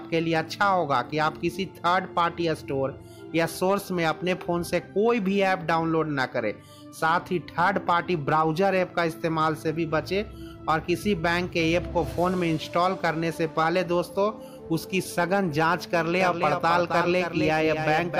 आपके लिए अच्छा होगा कि आप किसी थर्ड पार्टी स्टोर या सोर्स में अपने फ़ोन से कोई भी ऐप डाउनलोड ना करें साथ ही थर्ड पार्टी ब्राउज़र ऐप का इस्तेमाल से भी बचे और किसी बैंक के ऐप को फ़ोन में इंस्टॉल करने से पहले दोस्तों उसकी सघन जांच कर ले और पड़ताल कर ले कि यह ऐप बैंक